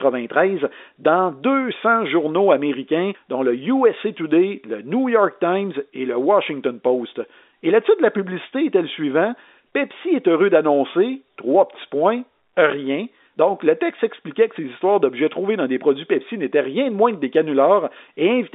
1993 dans 200 journaux américains, dont le USA Today, le New York Times et le Washington Post. Et le titre de la publicité était le suivant Pepsi est heureux d'annoncer, trois petits points, rien, donc, le texte expliquait que ces histoires d'objets trouvés dans des produits Pepsi n'étaient rien de moins que des canulars et invitait